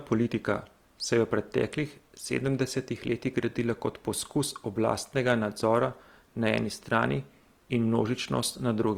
politika se je v preteklih sedemdesetih letih gradila kot poskus oblastnega nadzora na eni strani in množičnosti na drugi.